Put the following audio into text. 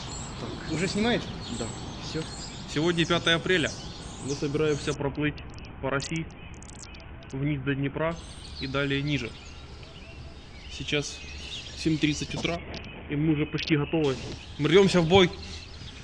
Уже снимает? Да. Все. Сегодня 5 апреля. Мы собираемся проплыть по России вниз до Днепра и далее ниже. Сейчас 7.30 утра, и мы уже почти готовы. Мы рвемся в бой.